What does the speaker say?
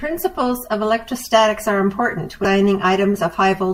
principles of electrostatics are important designing items of high-voltage